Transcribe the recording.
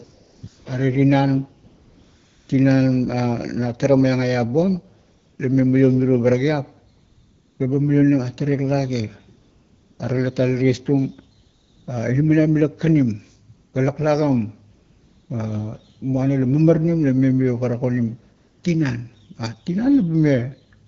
Are tinan, tinan, na tara maiang eap buam, la ime maiom miro parakiap, gaba maionang a tara ila laklage. Are lata la ties tung, inaminiap mila kanim, ga laklagam muana la maranim la ime maio barak onim tinan. Tinan la, bume